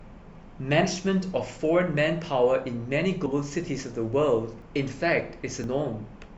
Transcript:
management of foreign manpower in many global cities of the world in fact is a norm